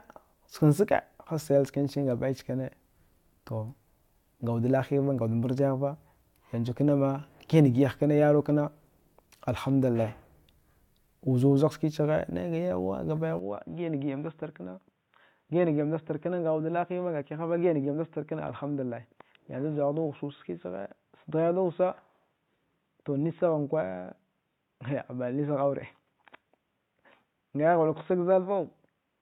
chkan zaka hasel chkin chkin gabɗai chkine tongawud lahighva ngawud mbarzighva yanzu kanama gi. ana gi. aghkana yarwa kna alhamdallai wuzuzugh skichaghe naiga yayghuwa naiga baighuwa gi. ana gi. amdastar kna, gi. ana giamdastar kna ngawud lahighva nga kihava gi. ana gi. amdastra kana alhamdullahi yanzu ja. awaghda wusu wusa skichagha daghaighda wusa to nischaghankwa gabɗai amani nischagh aure ngaghigh blaka huchag zalvo